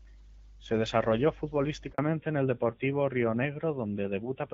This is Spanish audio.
Se desarrolló futbolísticamente en el Deportivo Rionegro donde debuta